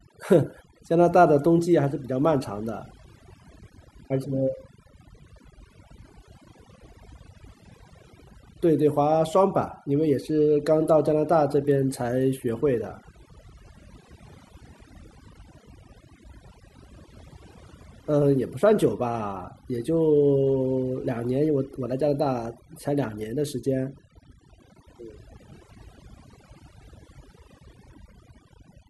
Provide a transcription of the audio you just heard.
加拿大的冬季还是比较漫长的，而且对对，滑双板，因为也是刚到加拿大这边才学会的，嗯，也不算久吧，也就两年，我我来加拿大才两年的时间